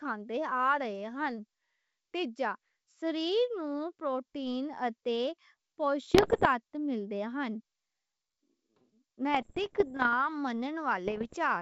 کھاندے آ رہے نیں۔ تِجّا، سریر نوں پروٹین اتے پوشک تَت ملدے نیں۔ نیتک نامنّن والے وچار